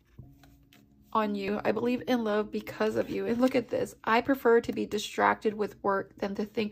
on you. I believe in love because of you. And look at this. I prefer to be distracted with work than to think